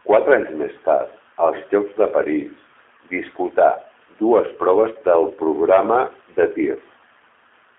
Quatre anys més tard, als Jocs de París, disputà dues proves del programa de tir.